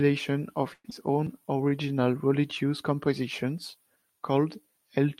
compilation of his own, original religious compositions, called "L'cha